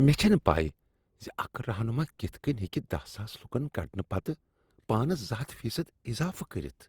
مےٚ چھنہٕ پَے زِ اکھ رہنما کتھ کٔنۍ ہیٚکہ دہَ ساس لکن کڈنہٕ پتہٕ پانس زٕ ہتھَ فی صد اضافہٕ کٔرتھ